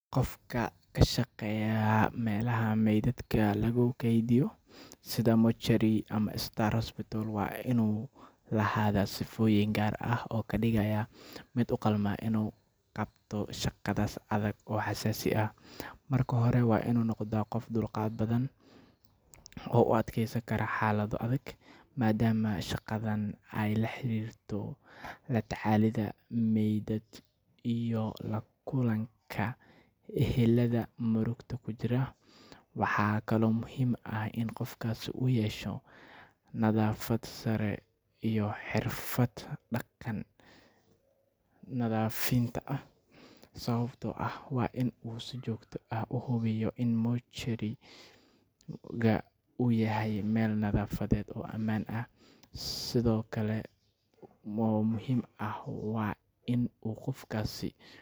Qofka ka shaqeeya meelaha meydadka lagu kaydiyo sida mortuary waa inuu lahaadaa sifooyin gaar ah oo ka dhigaya mid u qalma inuu qabto shaqadaas adag oo xasaasi ah. Marka hore, waa inuu noqdaa qof dulqaad badan oo u adkeysan kara xaalado adag, maadaama shaqadan ay la xiriirto la tacaalidda meydad iyo la kulanka ehelada murugada ku jira. Waxaa kaloo muhiim ah in qofkaasi uu yeesho nadaafad sare iyo xirfad dhanka nadiifinta ah, sababtoo ah waa in uu si joogto ah u hubiyaa in mortuary-ga uu yahay meel nadaafadeed oo ammaan ah. Sifo kale oo muhiim ah waa in qofkaasi